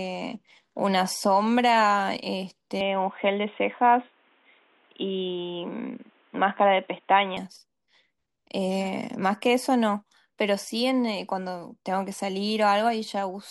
que una sombra, este, un gel de cejas y mm, máscara de pestañas. Eh, más que eso no, pero sí en, eh, cuando tengo que salir o algo, ahí ya